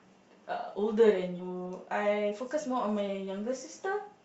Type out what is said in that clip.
uh older than so I focus more on my younger sister